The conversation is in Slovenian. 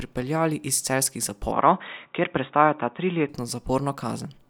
pripeljali iz celjskih zaporov, kjer prestajata triletno zaporno kazen.